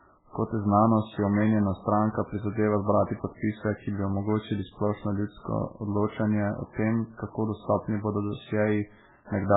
Kot je znano, si omenjena stranka prizadeva zbrati podpise, ki bi omogočili splošno ljudsko odločanje o tem, kako dostopni bodo dosjeji